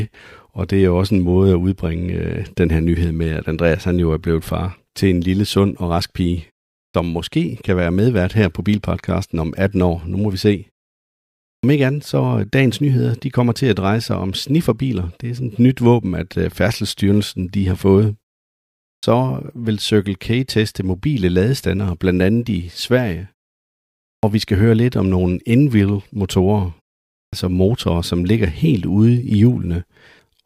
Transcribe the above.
Og det er jo også en måde at udbringe øh, den her nyhed med, at Andreas han jo er blevet far til en lille, sund og rask pige, som måske kan være medvært her på Bilpodcasten om 18 år. Nu må vi se. Om ikke andet, så øh, dagens nyheder, de kommer til at dreje sig om snifferbiler. Det er sådan et nyt våben, at øh, Færdselsstyrelsen de har fået så vil Circle K teste mobile ladestandere, blandt andet i Sverige. Og vi skal høre lidt om nogle in-wheel motorer, altså motorer, som ligger helt ude i hjulene.